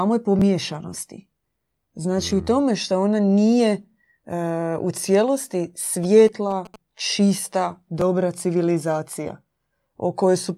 samoj pomiješanosti. Znači u mm. tome što ona nije e, u cijelosti svjetla, čista, dobra civilizacija o kojoj su